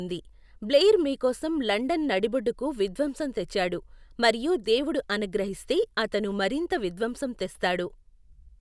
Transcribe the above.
ఉంది, బ్లెయిర్ మీకోసం లండన్ నడిబొడ్డుకు విధ్వంసం తెచ్చాడు మరియు దేవుడు అనుగ్రహిస్తే అతను మరింత విధ్వంసం తెస్తాడు.